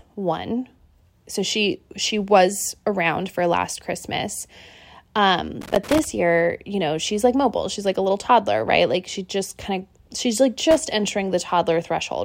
1. So she she was around for last Christmas. Um but this year, you know, she's like mobile. She's like a little toddler, right? Like she just kind of she's like just entering the toddler threshold,